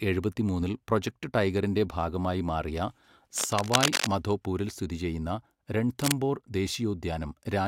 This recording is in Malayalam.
എഴുപത്തിമൂന്നിൽ പ്രൊജക്റ്റ് ടൈഗറിന്റെ ഭാഗമായി മാറിയ സവായ് മധോപൂരിൽ സ്ഥിതിചെയ്യുന്ന രൺഥംബോർ ദേശീയോദ്യാനം